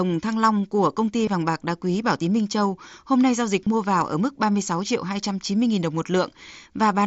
rồng Thăng Long của công ty vàng bạc đá quý Bảo Tín Minh Châu hôm nay giao dịch mua vào ở mức 36 triệu 290 000 đồng một lượng và bán